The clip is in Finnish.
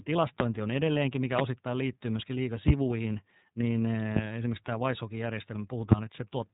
tilastointi on edelleenkin, mikä osittain liittyy myöskin liigasivuihin, niin ö, esimerkiksi tämä Wisehockey-järjestelmä puhutaan, että se tuottaa